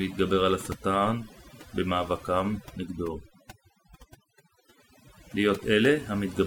להתגבר על השטן במאבקם נגדו. להיות אלה המתגברים